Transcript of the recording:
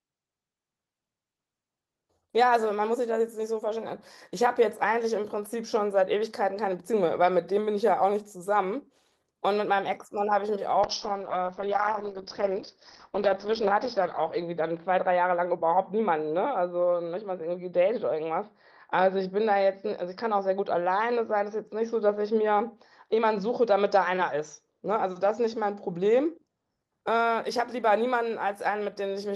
Ja, also man muss sich das jetzt nicht so vorstellen. Also Ich habe jetzt eigentlich im Prinzip schon seit Ewigkeiten keine Beziehung mehr, weil mit dem bin ich ja auch nicht zusammen. Und mit meinem Ex-Mann habe ich mich auch schon äh, vor Jahren getrennt. Und dazwischen hatte ich dann auch irgendwie dann zwei, drei Jahre lang überhaupt niemanden, ne? Also nicht mal irgendwie gedatet oder irgendwas. Also ich bin da jetzt, n- also ich kann auch sehr gut alleine sein. Es ist jetzt nicht so, dass ich mir jemanden suche, damit da einer ist. Ne? Also das ist nicht mein Problem. Äh, ich habe lieber niemanden als einen, mit dem ich mich